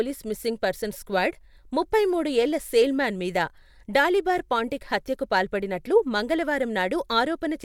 police missing persons squad ముప్పైమూడు ఏళ్ల Sale man మీద, డాలిబర్ పాంటిక్ హత్యకు పాల్పడినట్లు మంగళవారం నాడు ఆరోపణ